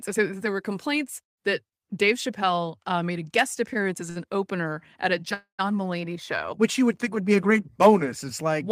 I said there were complaints that Dave Chappelle uh, made a guest appearance as an opener at a John Mulaney show, which you would think would be a great bonus. It's like,